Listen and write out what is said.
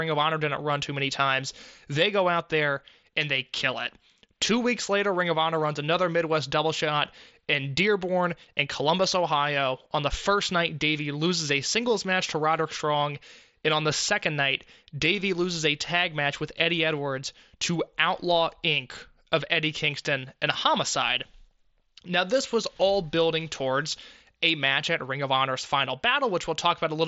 Ring of Honor didn't run too many times. They go out there and they kill it. Two weeks later, Ring of Honor runs another Midwest double shot in Dearborn and Columbus, Ohio. On the first night, Davey loses a singles match to Roderick Strong. And on the second night, Davey loses a tag match with Eddie Edwards to Outlaw Inc. of Eddie Kingston and Homicide. Now, this was all building towards a match at Ring of Honor's Final Battle, which we'll talk about a little